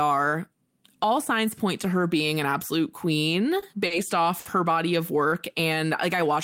ER. All signs point to her being an absolute queen based off her body of work. And like I watched